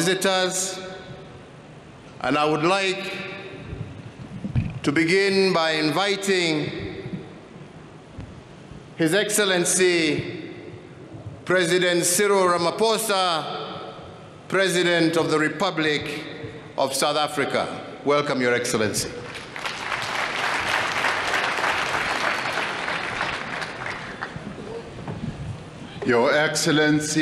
visitors. And I would like to begin by inviting His Excellency President Cyril Ramaphosa, President of the Republic of South Africa. Welcome, Your Excellency. Your Excellency,